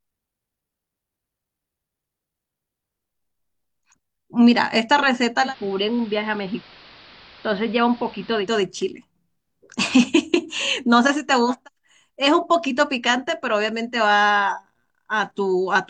Mira, esta receta la descubrí en un viaje a México, entonces lleva un poquito de chile. No sé si te gusta, es un poquito picante, pero obviamente va a tu, a